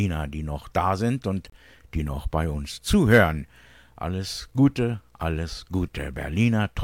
die noch da sind und die noch bei uns zuhören. Alles Gute, alles Gute. Berliner,